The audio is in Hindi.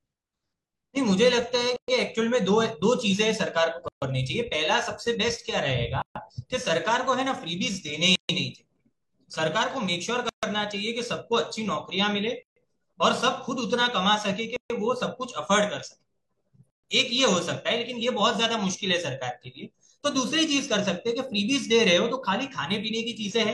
नहीं मुझे लगता है कि एक्चुअल में दो दो चीजें सरकार को करनी चाहिए पहला सबसे बेस्ट क्या रहेगा कि सरकार को है ना फ्रीबीज देने ही नहीं चाहिए सरकार को मेक श्योर करना चाहिए कि सबको अच्छी नौकरियां मिले और सब खुद उतना कमा सके कि वो सब कुछ अफोर्ड कर सके एक ये हो सकता है लेकिन ये बहुत ज्यादा मुश्किल है सरकार के लिए तो दूसरी चीज कर सकते हैं कि फ्रीबीज दे रहे हो तो खाली खाने पीने की चीजें हैं